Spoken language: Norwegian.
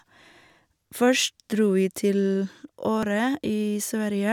Først dro vi til Åre i Sverige.